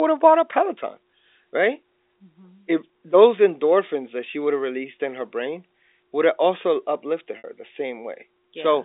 would have bought a Peloton, right? Mm-hmm. If those endorphins that she would have released in her brain would have also uplifted her the same way. Yeah. So,